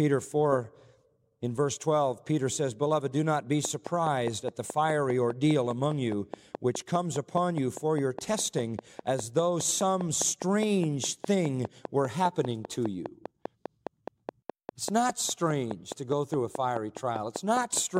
Peter 4 in verse 12, Peter says, Beloved, do not be surprised at the fiery ordeal among you, which comes upon you for your testing, as though some strange thing were happening to you. It's not strange to go through a fiery trial. It's not